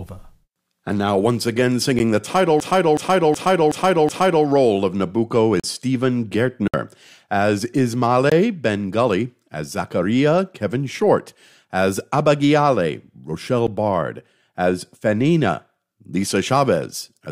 And now, once again, singing the title role of Nabucco is Stephen Gaertner, as Ismaele Ben Gulley, as Zachariah Kevin Short, as Abigaille Rochelle Bard, as Fenena Lisa Chavez, as